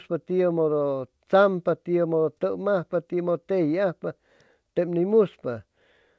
tiu mudu tsampa y tiu mudu tum ajpa mudu teji ajpa teb ni muspa